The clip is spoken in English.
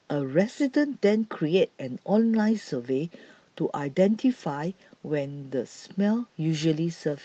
a resident then created an online survey to identify when the smell usually